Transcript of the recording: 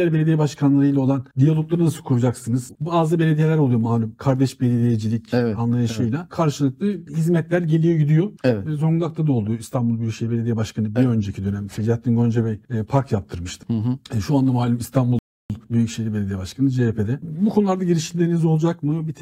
diğer belediye başkanları başkanlarıyla olan diyalogları nasıl kuracaksınız? Bazı belediyeler oluyor malum. Kardeş belediyecilik evet, anlayışıyla. Evet. Karşılıklı hizmetler geliyor gidiyor. Evet. E, Zonguldak'ta da oldu. İstanbul Büyükşehir Belediye Başkanı bir evet. önceki dönem Selahattin Gonca Bey e, park yaptırmıştı. Hı hı. E, şu anda malum İstanbul Büyükşehir Belediye Başkanı CHP'de. Bu konularda girişimleriniz olacak mı? Bir